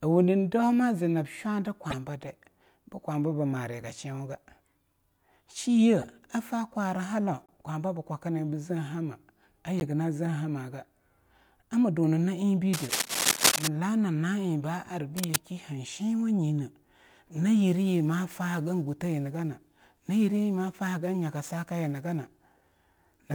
a wundi daung ma zinab shwadi kwaba dai, kwaba bii mariga shen wunga sheayeh a faa kwara halau kwahba bii kwakini bean zean hamo, ar yii hagina zean hamaga amii dunni na eingbi deah mii la na na eing ba arbii yake han shenwanyine yina yireyi maa fa hagin gutteh yina ganah, nyina yere yi ma fa hagan nyaki saakayina ganah nii